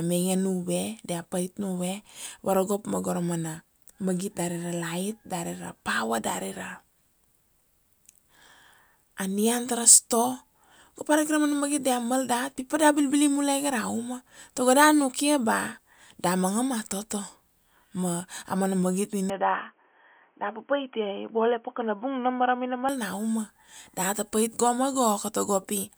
mainge nuve, dia pait nuve, varagop ma go ra mana magit dari ra lait, dari ra power, dari ra, a nina tara sto. Go parika ra mana magit dia mal dat pi pada bilbili mule ge ra uma. Tago da nukia ba, da managa matoto. Ma, a mana magit nina da, da papait ia, i vole pakanabung na mara minamal na uma. Data pait go ma gokotago pi,